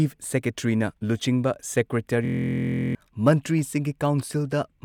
chief ꯁꯦꯀ꯭ꯔꯦꯇꯔꯤꯅ ꯂꯨꯆꯤꯡꯕ secretariat ꯃꯟꯇ꯭ꯔꯤꯁꯤꯡꯒꯤ ꯀꯥꯎꯟꯁꯤꯜꯗ